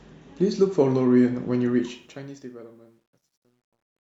Please Look For Lorean when YOU REACH Chinese Development Assistance Council